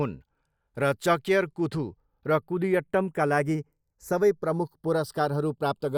हुन् र चक्यर कुथू र कुडियट्टमका लागि सबै प्रमुख पुरस्कारहरू प्राप्त